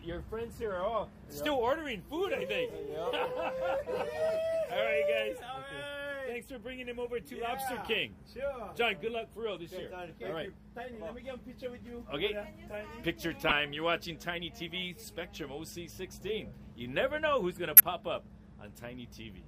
your friends here are all yep. still ordering food, I think. Yep. all right, guys. All right. Thanks for bringing him over to yeah, Lobster King. Sure. John, good luck for real this year. Tiny, All right. Tiny, let me get a picture with you. Okay. Tiny. Picture time. You're watching Tiny TV Spectrum OC16. You never know who's going to pop up on Tiny TV.